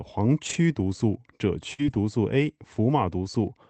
黄曲毒素、赭曲毒素 A、福马毒素、